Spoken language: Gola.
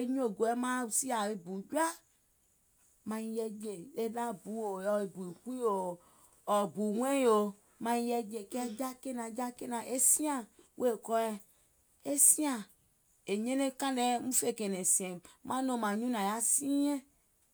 maaŋ sìà e bu jɔa, maiŋ yɛɛ jè, e laabuò ɔ̀ɔ̀ bù kuiò, ɔ̀ɔ̀ bù wɛiŋò, maiŋ yɛɛ jè, kɛɛ ja kènaŋ, ja kènaŋ, e siàŋ wèè kɔɔɛ̀, e siàŋ, è nyɛnɛŋ kàìŋ nɛ muŋ fè kɛ̀ɛ̀nɛ̀ŋ sɛ̀ìŋ, maŋ nɔ̀ŋ mààŋ nyùùŋ nàŋ yaà siinyɛŋ.